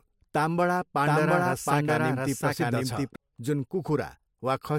ताम्बडा पान्डरा रस्साका निम्ति प्रसिद्ध छ, जुन कुखुरा वा